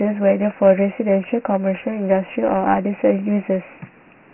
whether for residential commercial industrial or other so uses